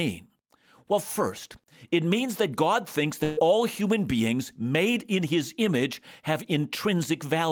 mean? Well, first, it means that God thinks that all human beings made in his image have intrinsic